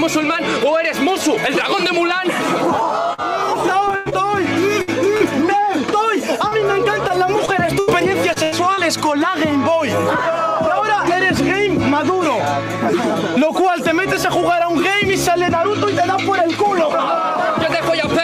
musulmán, o eres musu, el dragón de Mulan. ¡Soy, soy! ¡Estoy! ¡A mí me encantan las mujeres, tus pendencias sexuales con la Game Boy! ahora eres game maduro, lo cual te metes a jugar a un game y sale Naruto y te da por el culo.